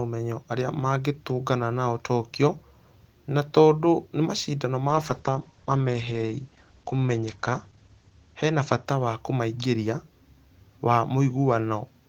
ũmenyo arĩa mangetũngana nao tokyo na tũndũ nĩ mashidano ma bata mamaheiee kũmenyeka , hĩna bata wa kũmaingĩria ....wa mũiganano